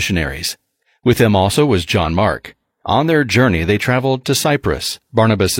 missionaries. With them also was John Mark. On their journey, they traveled to Cyprus, Barnabas's